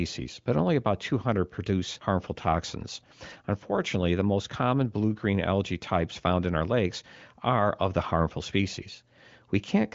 species, but only about 200 produce harmful toxins. Unfortunately, the most common blue green algae types found in our lakes are of the harmful species. We can't